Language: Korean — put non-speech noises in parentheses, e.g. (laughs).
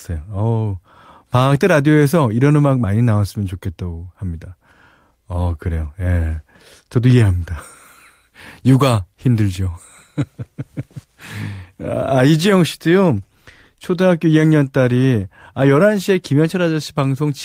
어 방학 때 라디오에서 이런 음악 많이 나왔으면 좋겠다고 합니다. 어, 그래요. 예. 저도 이해합니다. (laughs) 육아 힘들죠. (laughs) 아, 이지영 씨도요. 초등학교 2학년 딸이 아 11시에 김현철 아저씨 방송